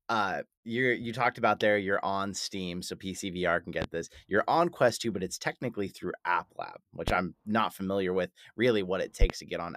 uh you you talked about there you're on steam so pcvr can get this you're on quest 2 but it's technically through app lab which i'm not familiar with really what it takes to get on